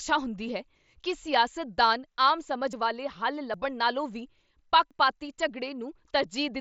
ਹੁੰਦੀ ਹੈ ਕੀ ਸਿਆਸਤਦਾਨ ਆਮ ਸਮਝ ਵਾਲੇ ਹੱਲ ਲੱਭਣ ਨਾਲੋਂ ਵੀ ਪੱਖਪਾਤੀ ਝਗੜੇ ਨੂੰ ਤਰਜੀਹ